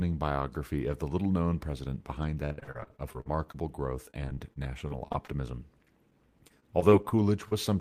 biography of the little known president behind that era of remarkable growth and national optimism. Although Coolidge was